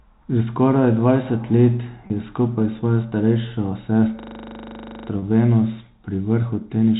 Že skoraj dvajset let je skupaj s svojo starejšo sestro Venus pri vrhu